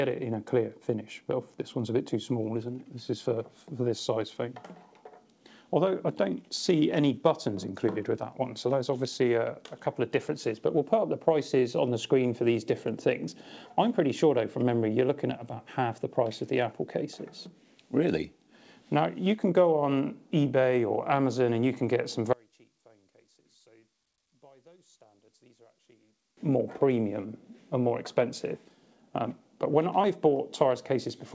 get it in a clear finish, but this one's a bit too small, isn't it? This is for, for this size thing although I don't see any buttons included with that one. So there's obviously a, a, couple of differences, but we'll put up the prices on the screen for these different things. I'm pretty sure though, from memory, you're looking at about half the price of the Apple cases. Really? Now you can go on eBay or Amazon and you can get some very cheap phone cases. So by those standards, these are actually more premium and more expensive. Um, but when I've bought Torras cases